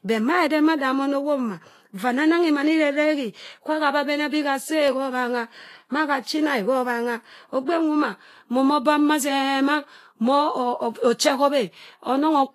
but made den mada mono wop mma, vaa nah nanghi mana irereghi kwa hamba abene bii gha asii e, gho bhangha. Maha china e, gho bhangha. ogbe nwoma, moma obar ma se ma, morna ochi chop e. onong oki